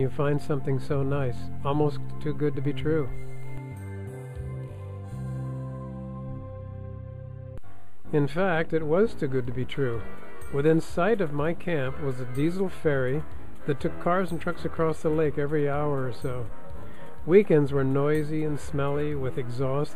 you find something so nice, almost too good to be true. In fact, it was too good to be true. Within sight of my camp was a diesel ferry that took cars and trucks across the lake every hour or so. Weekends were noisy and smelly with exhaust